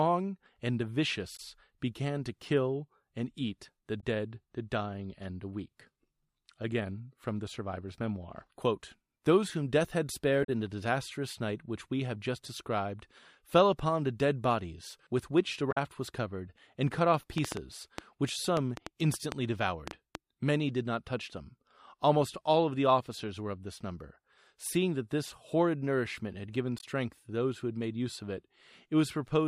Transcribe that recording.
strong and the vicious began to kill and eat the dead, the dying, and the weak. Again, from the survivor's memoir. Quote, those whom death had spared in the disastrous night which we have just described fell upon the dead bodies with which the raft was covered and cut off pieces, which some instantly devoured. Many did not touch them. Almost all of the officers were of this number. Seeing that this horrid nourishment had given strength to those who had made use of it, it was proposed